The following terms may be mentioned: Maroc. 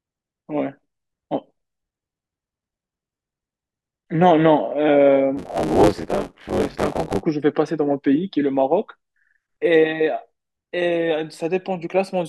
ouais. En- Non, non. euh, en gros, c'est un, c'est un concours que je vais passer dans mon pays, qui est le Maroc. Et, et ça dépend du classement de